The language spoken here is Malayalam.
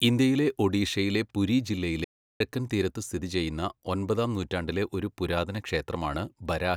ഇന്ത്യയിലെ ഒഡീഷയിലെ പുരി ജില്ലയിലെ കിഴക്കൻ തീരത്ത് സ്ഥിതിചെയ്യുന്ന ഒമ്പതാം നൂറ്റാണ്ടിലെ ഒരു പുരാതന ക്ഷേത്രമാണ് ബരാഹി